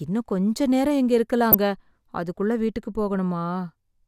இன்னும் கொஞ்சம் நேரம் இங்க இருக்கலாம்ங்க... அதுக்குள்ள வீட்டுக்கு போகணுமா?